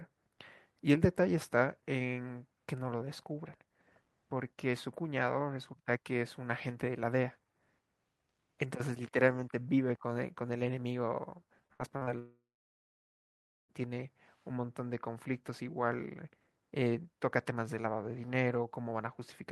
Y el detalle está en que no lo descubran, porque su cuñado resulta que es un agente de la DEA. Entonces literalmente vive con el, con el enemigo raspándole tiene un montón de conflictos. Igual eh, toca temas de lavado de dinero, cómo van a justificar